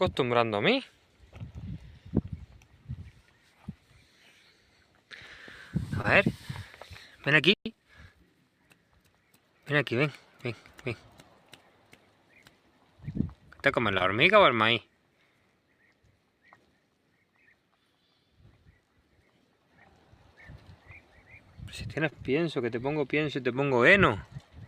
acostumbrando a mí. A ver, ven aquí. Ven aquí, ven, ven, ven. ¿estás comiendo la hormiga o el maíz? Si tienes pienso, que te pongo pienso y te pongo heno.